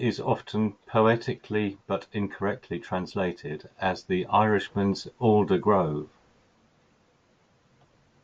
is often "poetically", but incorrectly, translated as "The Irishman's Alder Grove".